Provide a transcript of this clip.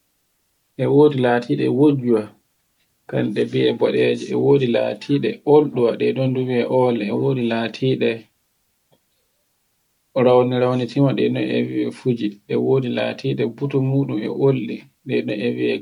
e wodi latiɗe wojjuwa, kanɗe biye boɗeje, e wodi latiɗe ordu waɗeɗun duya ole, e wodi latiɗe rauni-raunitinɗe ɗenno e wiye fuji, e wodi latiɗi buto muɗum e oli ɗe no e wiye